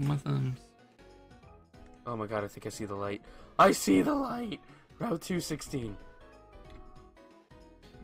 my thumbs? Oh my god, I think I see the light. I see the light! Route 216.